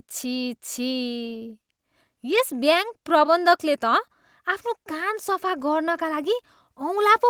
छिः छिः। Yes Bank प्रबन्धकले त आफ्नो कान सफा गर्नाका लागि औँला पो